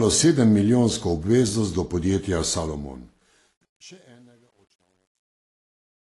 sedemmilijonsko obveznost do podjetja Salomon, še enega od članov skupine